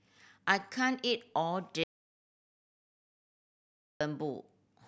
I can't eat all these Lembu